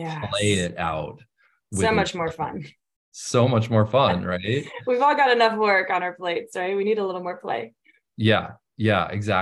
yes. play it out so much more fun so much more fun right we've all got enough work on our plates right we need a little more play yeah yeah,